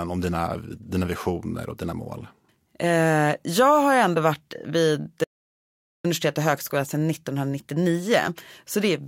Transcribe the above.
om dina, dina visioner och dina mål? Eh, jag har ändå varit vid universitet och högskola sedan 1999, så det är